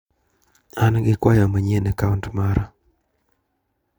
An gi kwayo manyien e kaunt mara.